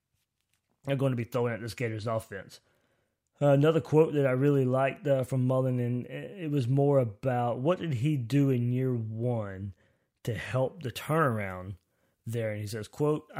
are going to be thrown at this Gators offense. Uh, another quote that I really liked uh, from Mullen, and it was more about what did he do in year one to help the turnaround there. And he says, "quote